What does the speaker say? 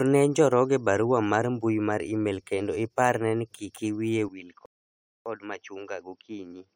orne njoroge barua mar mbui mar email kendo iparne ni kiki wiye wil kod machunga gokinyi